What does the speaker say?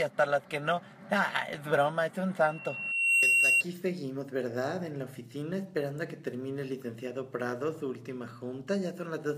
hasta las que no. Ah, es broma, es un santo. Eh, pues, aquí seguimos, ¿verdad? En la oficina esperando a que termine el licenciado Prado su última junta. Ya son las 12